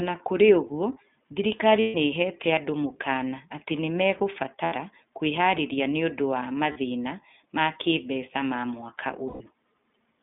na kũrĩ ũguo, thirikari nĩ ĩheete andũ mũkaana atĩ nĩ mekũbatara kwĩharĩria nĩ ũndũ wa mathĩna ma kĩĩmbeca ma mwaka ũyũ.